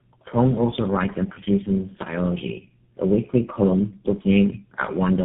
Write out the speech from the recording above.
Tong also writes and produces "Ziyology", a weekly column looking at wonder